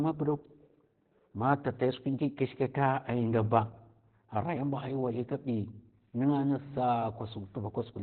mab dok man ta tai skwin ndi kashkata ay nda ba aray a mbahai walli kabi nènga ngasa kosuk ga tva kosuk